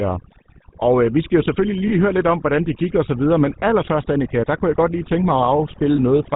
Og øh, vi skal jo selvfølgelig lige høre lidt om, hvordan det gik og så videre, men allerførst, Annika, der kunne jeg godt lige tænke mig at afspille noget fra